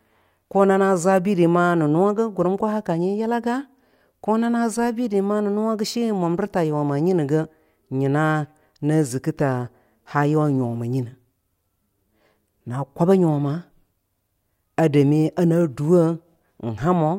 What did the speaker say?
ko nana zabidima nii nuwagi gurumkwahaka nyi yilagah, ko na na za bidima ni nuwagi shi, mwamdirta yuwa nyinageh nyina na ziki ta haa yuwan nyomanyine na kwaba nyoma, a dami ana duwoh eing ammoh